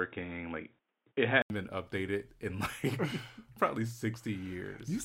working, like it hadn't been updated in like probably sixty years. You